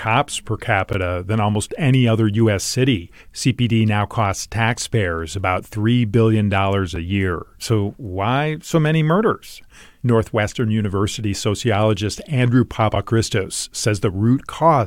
cops per capita than almost any other U.S. city. CPD now costs taxpayers about $3 billion a year. So, why so many murders? Northwestern University sociologist Andrew Papachristos says the root cause